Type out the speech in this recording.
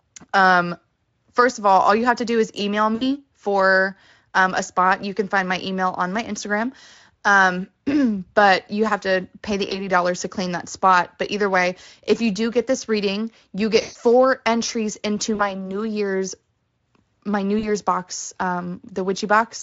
um, first of all, all you have to do is email me for um, a spot. You can find my email on my Instagram. Um, but you have to pay the $80 to claim that spot. But either way, if you do get this reading, you get four entries into New Year's my New Year's box, um, the witchy box,